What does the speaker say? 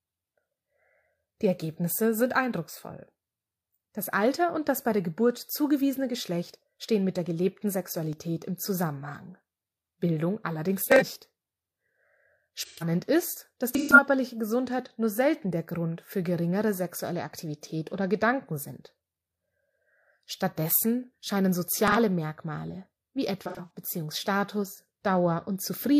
Die Ergebnisse sind eindrucksvoll. Das Alter und das bei der Geburt zugewiesene Geschlecht stehen mit der gelebten Sexualität im Zusammenhang. Bildung allerdings nicht. Spannend ist, dass die körperliche Gesundheit nur selten der Grund für geringere sexuelle Aktivität oder Gedanken sind. Stattdessen scheinen soziale Merkmale wie etwa Beziehungsstatus, Dauer und Zufriedenheit